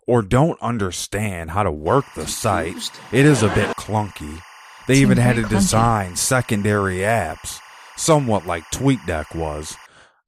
or don't understand how to work the site. It is a bit clunky. They even had to design secondary apps, somewhat like TweetDeck was,